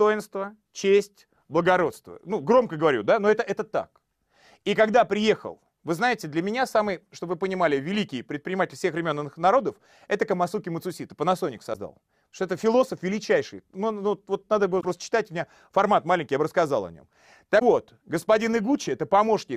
достоинство, честь, благородство. Ну, громко говорю, да, но это, это так. И когда приехал, вы знаете, для меня самый, чтобы вы понимали, великий предприниматель всех времен и народов, это Камасуки Мацусита, Панасоник создал. Что это философ величайший. Ну, ну, вот надо было просто читать, у меня формат маленький, я бы рассказал о нем. Так вот, господин Игучи, это помощник